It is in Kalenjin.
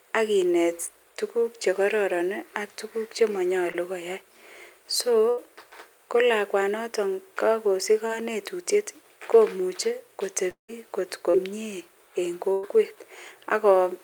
akinet tuguk chekororon ak tuguk chemanyalu koyai so kolakwanoton akosich kanetotyet komuche kotebi kotkomie en kokwet ak